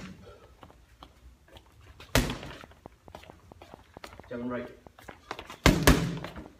Jump right.